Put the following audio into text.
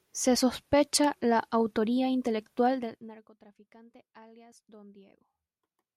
Se sospecha la autoría intelectual del narcotraficante alias "Don Diego".